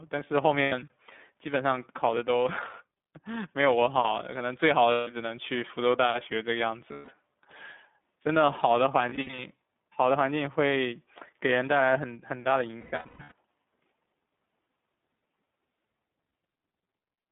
但是后面基本上考的都 没有我好，可能最好只能去福州大学这个样子。真的好的环境，好的环境会给人带来很很大的影响吧。